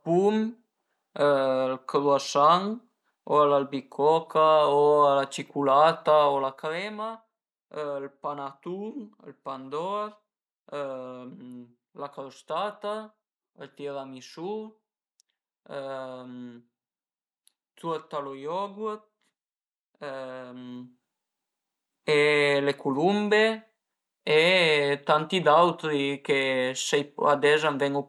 d'pum, ël croissant o a l'albicoca o a la ciculata o a la crema, ël panatun, ël pandor la crostata, ël tiramisù la turta a lo yogurt e le culumbe e tanti d'autri che sai ch'ades a më ven-u